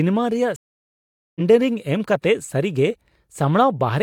cinema ᱨᱮᱭᱟᱜ rendering ᱮᱢ ᱠᱟᱛᱮ ᱥᱟᱹᱨᱤᱜᱮ ᱥᱟᱢᱲᱟᱣ ᱵᱟᱦᱨᱮᱭ